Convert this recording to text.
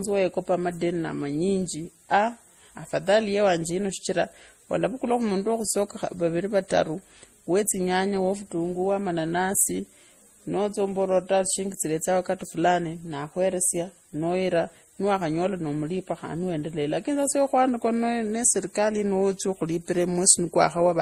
wa yekopa madeni naa manyinji aah. afadhali yewanje yino shichra ulavukalakhu mundu wa khusoko vauri vatani we tsi nyenya wofutunguru wa mananasi. noo otsye ombere ori tsishirinji tsretsanga wakati fulani naa khweresia noo era niwakhonyola no mlipe khandi niwendelea lakini sasa kazi yao khwandikwa nee eserikali yino noo tsya khulipwa mwesi ni kwa khawa vaa